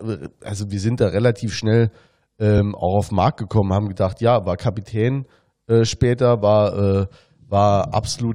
also wir sind da relativ schnell ähm, auch auf den Markt gekommen, haben gedacht, ja, war Kapitän äh, später, war, äh, war absoluter